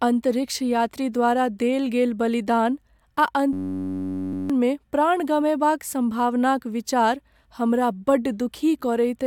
अन्तरिक्ष यात्री द्वारा देल गेल बलिदान आ अभियानमे प्राण गमयबाक सम्भावनाक विचार हमरा बड्ड दुखी करैत